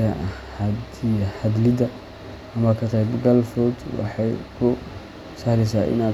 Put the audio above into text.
ka hadlidda, ama ka qeybgal fudud—waxay kuu sahlaysaa in aad